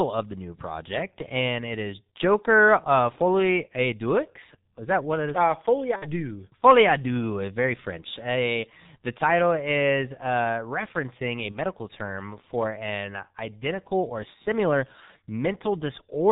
of the new project, and it is Joker uh, Folie et Deux is that what it is? Uh, Folie à deux. Folie à deux, very French. A, the title is uh, referencing a medical term for an identical or similar mental disorder